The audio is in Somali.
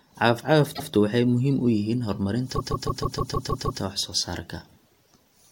Cagaf-cagaftu waxay muhiim u yihiin horumarinta wax soo saarka.